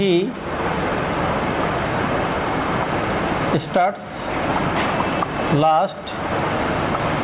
he starts last